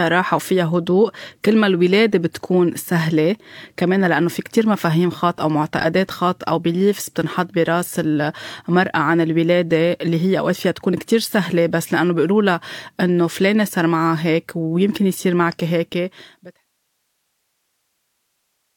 راحة وفيها هدوء كل ما الولادة بتكون سهلة كمان لأنه في كتير مفاهيم خاطئة أو معتقدات خاطئة أو بليفز بتنحط براس المرأة عن الولادة اللي هي أوقات فيها تكون كتير سهلة بس لأنه بيقولوا لها إنه فلانة صار معها هيك ويمكن يصير معك هيك بتحس هي بخوف ما بتعبر عنه